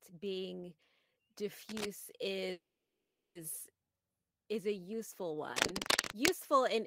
being diffuse is is a useful one. Useful in,